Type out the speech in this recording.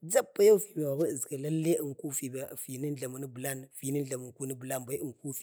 jappa yua aʒga lalle fi nən jlaməna bəlan fi nən jlamu unku bəlan bai. ənku fi